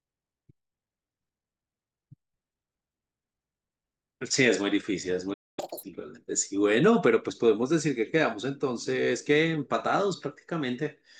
Sí, es muy difícil, es muy difícil, realmente. Sí, bueno, pero pues podemos decir que quedamos entonces que empatados prácticamente.